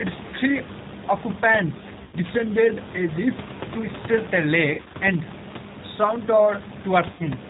Its three occupants descended as if to stretch their legs, and sauntered towards me.